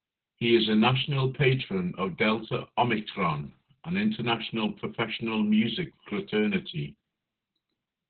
He is a National Patron of Delta Omicron, an international professional music fraternity.